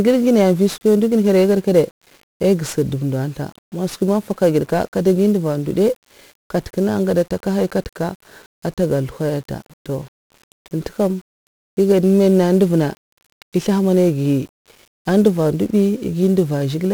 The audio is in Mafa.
zhigilè ginnè d nvo skwi ys ndo ginè èh gèd kabdaè' kwas' skwi man zhigilè u gaw ai gèd ai gsa dèm ndo tè kat nènga èhn gada taka nhayè ai gwod man skwi man faka gèd kam kè dagwi ndèv a ndo dè ko zhigilè dè? Katak nènga agada taka nhayè ka ataga sluhwayè nri to tèntè kam nèna ndèv na è slsha mènè ai gè'ndèv ndo bay ko ndèv a